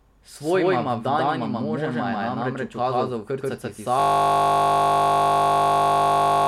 Svojima vdanima možema je namreč ukazal vkrcati Saro